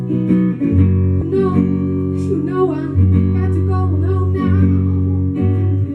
And know